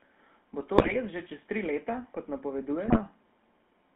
Bo to res že čez tri leta, kot napovedujejo?